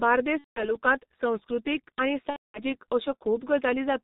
बार्देस तालुकांत संस्कृतीक आनी सामाजीक अश्यो खूब गजाली जातात.